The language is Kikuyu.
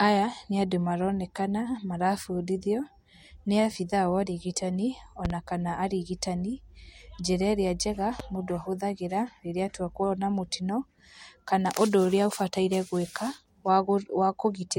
Aya nĩ andũ maronekana marabundithio, ni abithaa wa ũrigitani ona kana arigitani, njĩra ĩrĩa njega mũndũ ahũthĩraga rĩrĩa atua kuona mũtino kana ũndũ ũrĩa ũbataire gũĩka wakũgitĩra